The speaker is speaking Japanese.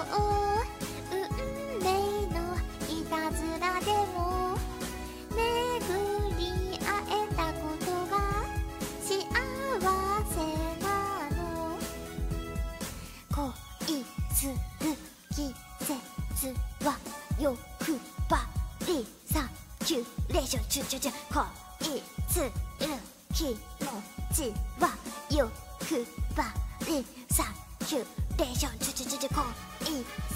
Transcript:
う運命のいたずらでも巡り会えたことが幸せなの恋する季節はくばりサキュレーションチュチュチュ恋する気持ちはよくばりサキュレーションちゅちゅちゅちゅ恋